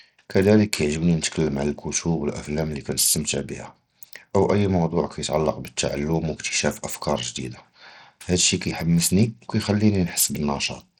כֵּלַא קִיְעַגְ'בְנִי נִתְכַּלַּם עַל הַקְּשׁוּף וְהָאֻפְלָּאם לִי קִנְסְתַמְתַע בִּיהוּם, וְאוּ אִי מָוְדּוּע קִיְתְעַלַּק בִּתְּעַלִּם וְאִכְתִּשָּׁاف אֲפְקָאר גְּדִידָה, הַדֶּא שִי קִיְחַמֵּסְנִי וְקִיְכַלִינִי נַחְס בַּנַּשַאט.